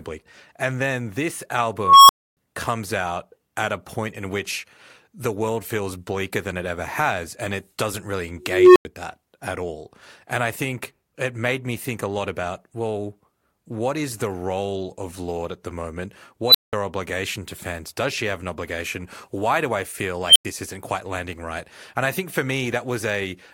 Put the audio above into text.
And then this album comes out at a point in which the world feels bleaker than it ever has, and it doesn't really engage with that at all. And I think it made me think a lot about, well, what is the role of Lorde at the moment? What her obligation to fans? Does she have an obligation? Why do I feel like this isn't quite landing right? And I think for me, that was a,